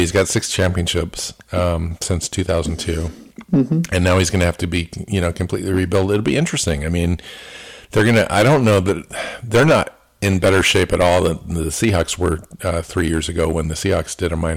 He's got six championships um, since 2002, mm-hmm. and now he's going to have to be you know completely rebuild. It'll be interesting. I mean, they're gonna. I don't know that they're not in better shape at all than the Seahawks were uh, three years ago when the Seahawks did a minor